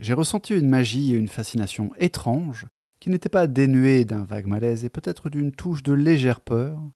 j'ai ressenti une magie et une fascination étranges qui n'étaient pas dénuées d'un vague malaise et peut-être d'une touche de légère peur